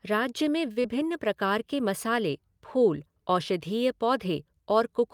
राज्य में विभिन्न प्रकार के मसाले, फूल, औषधीय पौधे और